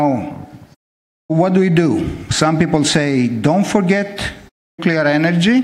Now, what do we do? Some people say, don't forget nuclear energy,